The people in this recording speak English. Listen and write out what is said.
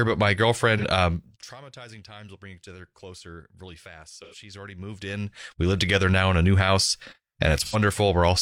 but my girlfriend, um, traumatizing times will bring each other closer really fast. So she's already moved in. We live together now in a new house and it's wonderful. We're all